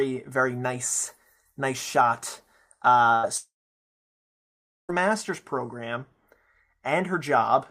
very nice nice shot. Uh, master's program and her job